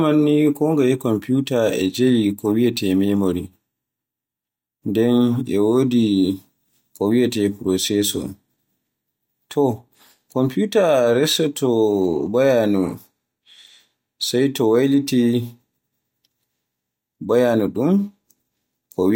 ni ko njaye kompiyutaawa e jeyi ko wiyeete memory, nden e wodi ko wiyeete processor. To kompiyuta resoto bayaanuji sai to waylitidi ko